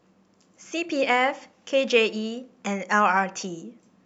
C P F K J E and L R T